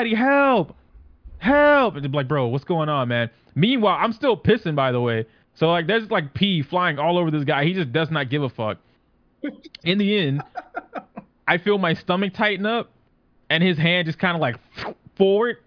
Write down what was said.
help! Help! And like, bro, what's going on, man? Meanwhile, I'm still pissing, by the way. So like there's like pee flying all over this guy. He just does not give a fuck. In the end, I feel my stomach tighten up, and his hand just kind of like forward,